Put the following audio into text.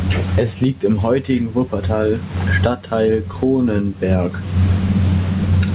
Es liegt im heutigen Wuppertaler Stadtteil Cronenberg.